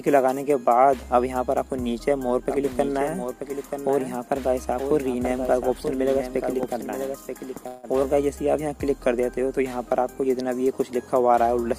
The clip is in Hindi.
टिक लगाने के बाद अब यहाँ पर आपको नीचे मोर पर क्लिक करना है और यहाँ पर गाइस आपको रीनेम का एक ऑप्शन मिलेगा इस पर क्लिक करना है और गाइस जैसे आप यहाँ क्लिक कर देते हो तो यहाँ पर आपको जितना भी ये कुछ लिखा हुआ आ रहा है उल्टा